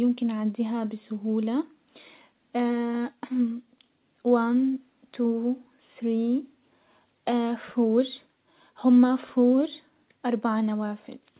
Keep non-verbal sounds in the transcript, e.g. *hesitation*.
يمكن عدها بسهولة، *hesitation* وان، تو، ثري، *hesitation* فور، هم فور، اربعة نوافذ.